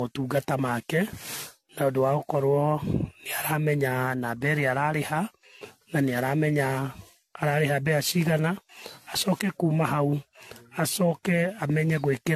motungata make na ũndũ wa gũkorwo nĩ aramenya namba ĩrĩa ararĩha, na nĩ aramenya ararĩha mbeca cigana, acoke kuma hau, acoke amenye gwĩkĩra